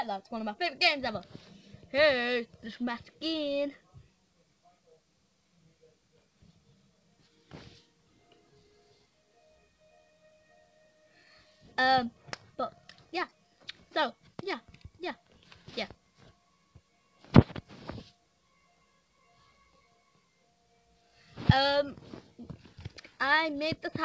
that? It's one of my favorite games ever. Hey, this is my again. Um, but yeah. So, Um, I made this